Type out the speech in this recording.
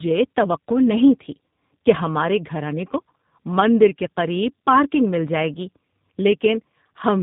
مجھے توقع نہیں تھی کہ ہمارے گھرانے کو مندر کے قریب پارکنگ مل جائے گی لیکن